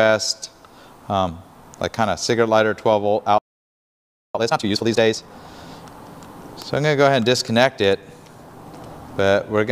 West, um, like kind of cigarette lighter 12 volt outlet. It's not too useful these days. So I'm gonna go ahead and disconnect it, but we're